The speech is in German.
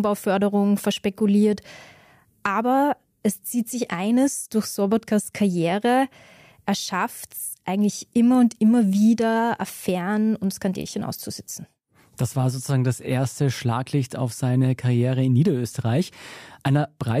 Wohnbauförderung verspekuliert spekuliert. Aber es zieht sich eines durch Sobotkas Karriere. Er schafft es eigentlich immer und immer wieder, Affären und Skandelchen auszusitzen. Das war sozusagen das erste Schlaglicht auf seine Karriere in Niederösterreich. Einer breiten